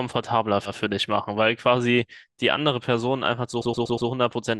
komfortabler für dich machen, weil quasi die andere Person einfach zu hundert Prozent